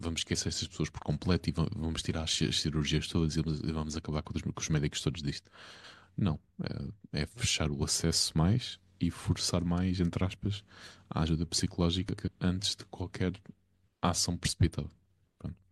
vamos esquecer essas pessoas por completo e va- vamos tirar as ci- as cirurgias todas e vamos e vamos acabar com os, com os médicos todos disto. Não. É, é fechar o acesso mais e forçar mais, entre aspas, a ajuda psicológica antes de qualquer ação precipitada. Pronto.